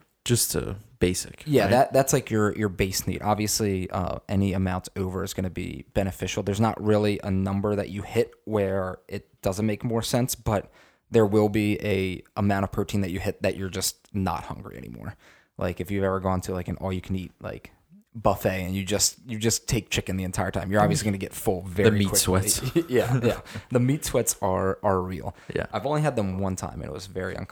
just to basic. Yeah, right? that that's like your your base need. Obviously, uh, any amount over is going to be beneficial. There's not really a number that you hit where it doesn't make more sense, but there will be a amount of protein that you hit that you're just not hungry anymore. Like if you've ever gone to like an all you can eat like buffet and you just you just take chicken the entire time. You're mm. obviously going to get full very The meat quickly. sweats. yeah, yeah. The meat sweats are are real. Yeah. I've only had them one time and it was very